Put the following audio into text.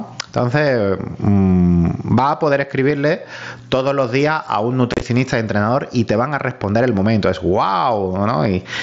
Entonces, mm, va a poder escribirle todos los días a un nutricionista y entrenador y te van a responder el momento. Es wow, ¿no? Y